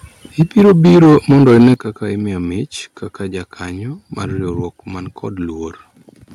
Ibiro biro mondo ine ka imiya mich kaka jakanyo mar riwruok manikod luor